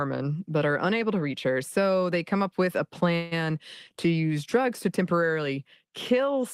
Berman, but are unable to reach her. So they come up with a plan to use drugs to temporarily kill